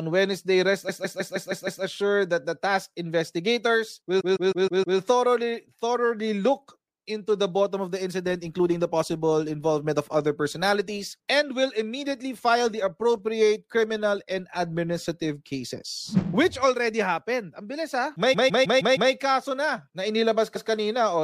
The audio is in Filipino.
on Wednesday, rest assured that the task investigators will thoroughly, thoroughly look into the bottom of the incident, including the possible involvement of other personalities, and will immediately file the appropriate criminal and administrative cases. Which already happened. Ang bilis ha. May kaso na na inilabas kanina o